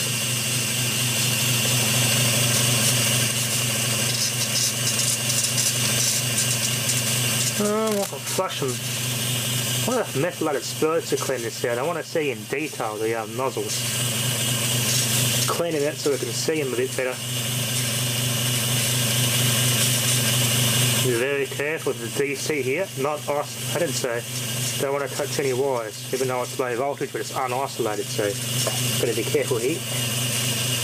flushing one of the metallic spurs to clean this out. I want to see in detail the um, nozzles. Cleaning that so we can see them a bit better. Be very careful with the DC here, not isolated, so don't want to touch any wires, even though it's low voltage, but it's unisolated, so got to be careful here.